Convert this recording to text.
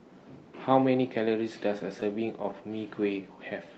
How Many Calories Does A Serving of Mui Kee Have